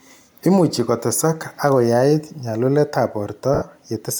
Imuchi kotesak ak koyait nyaluletab borto